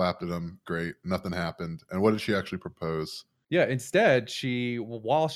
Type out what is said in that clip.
clapped at him. Great. Nothing happened. And what did she actually propose? Yeah, instead, she while